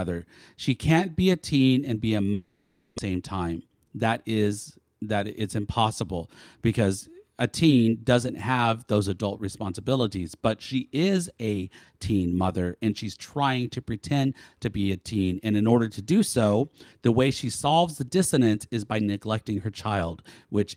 another. She can't be a teen and be a mother same time. That is that it's impossible because a teen doesn't have those adult responsibilities, but she is a teen mother and she's trying to pretend to be a teen. And in order to do so, the way she solves the dissonance is by neglecting her child, which